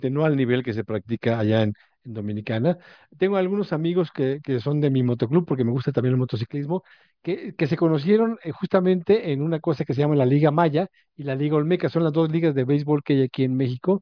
no al nivel que se practica allá en, en Dominicana. Tengo algunos amigos que, que son de mi motoclub, porque me gusta también el motociclismo, que, que se conocieron eh, justamente en una cosa que se llama la Liga Maya y la Liga Olmeca. Son las dos ligas de béisbol que hay aquí en México.